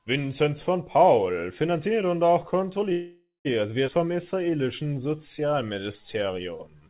Vinzenz von Paul; finanziert und auch kontrolliert wird vom israelischen Sozialministerium.